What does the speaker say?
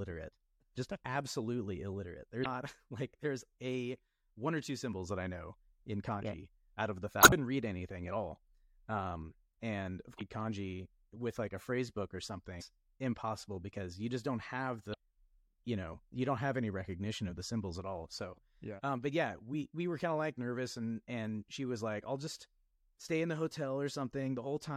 illiterate, just absolutely illiterate. There's not like there's a one or two symbols that I know in kanji yeah. out of the couldn't read anything at all. Um, and of read kanji with like a phrase book or something impossible because you just don't have you know, you don't have any recognition of the symbols at all. So, yeah. Um, but yeah, we we were kind of like nervous, and and she was like, "I'll just stay in the hotel or something the whole